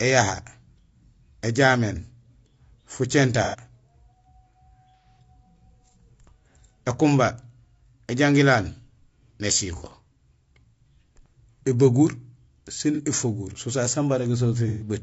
éyaha, éjaméén, fujinta, ékumba, éjangilaan, nésiko, ébaguur sin éfaguur; so sasé san barogéso bu régmé